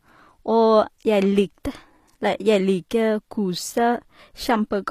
Og jeg likte nei jeg liker kurset kjempegodt.